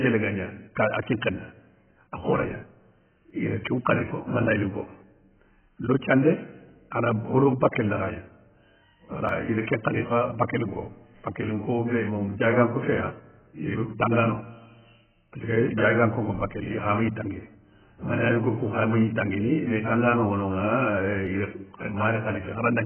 diélŋa gna, a kin nkhéna, a khoré gnani idi koun nkhalifa manayélinkonŋa, lothiandé, ana odo bakél nakha gna, wala ida kén nkhalifa bakélinkonŋa, bakélinko, bé mome ndiayganko fé an, yo tangano pésskeu ndiayganko ŋa bakéli, ikha mégni tanguini, manayélinko kou kha mégni tanguini mé tangano ŋa nonŋa, euuuhh id mani khalifiya kharandanké